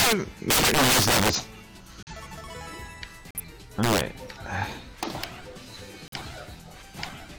make it into these levels? Okay.